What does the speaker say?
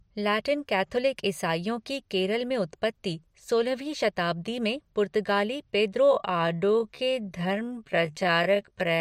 Latin Catholic ईसाइयों की केरल में उत्पत्ति सोलहवीं शताब्दी में पुर्तगाली पेदरो आडो के धर्म प्रचारक